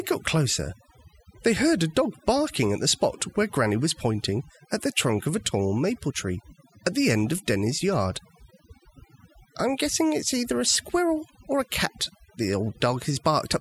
got closer, they heard a dog barking at the spot where Granny was pointing at the trunk of a tall maple tree at the end of Denny's yard. I'm guessing it's either a squirrel or a cat the old dog has barked up